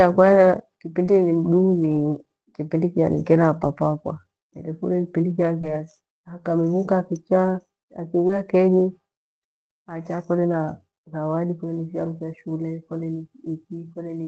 ya kwa kipindi ni mndu ni kipindi kiya nike na papa wakwa ningefurie kipindi kia akamivu ka akicha akivuia kenyi. Acha akwerie na thawadi kole ni fyaru vya shule kole ni